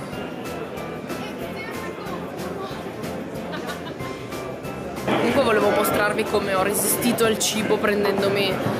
magari come ho resistito al cibo prendendomi